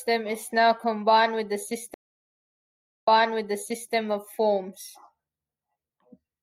system is now combined with the system of forms.